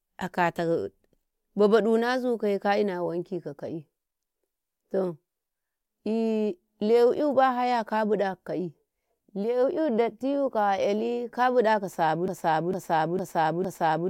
akata mabaɗu nazukaye kaina wanki ka ka'i toh lewi'yu bahaya ka buɗa ka ka'i lewi'yu dattii ka kawa ka “yali ka buɗaka sabulu,